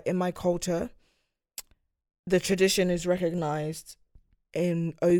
in my culture, the tradition is recognized in